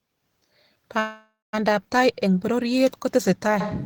pandaptai eng pororyet kotesetai